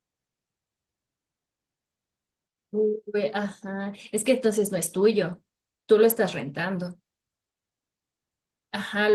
Uy, ajá. Es que entonces no es tuyo, tú lo estás rentando. Ajá,